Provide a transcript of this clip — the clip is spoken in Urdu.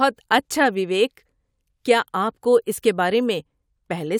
اچھا وویک! کیا آپ کو اس کے بارے میں پہلے